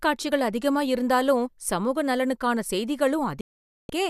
காட்சிகள் அதிகமா இருந்தாலும் சமூக நலனுக்கான செய்திகளும் இருக்கே